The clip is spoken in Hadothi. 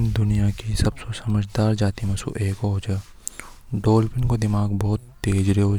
दुनिया की सबसे समझदार जाती में से एक होवे छ डॉल्फ़िन को दिमाग बहुत तेज रेवे